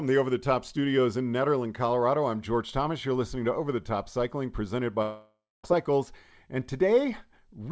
the Over the Top studios in Nederland, Colorado, I'm George Thomas. You're listening to Over the Top Cycling presented by Cycles. And today,